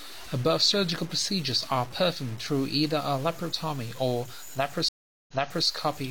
Above surgical procedures are performed through either a laparotomy or laparoscopy